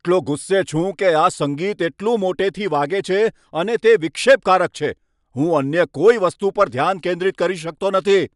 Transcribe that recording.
એટલો ગુસ્સે છું કે આ સંગીત એટલું મોટેથી વાગે છે અને તે વિક્ષેપકારક છે. હું અન્ય કોઈ વસ્તુ પર ધ્યાન કેન્દ્રિત કરી શકતો નથી.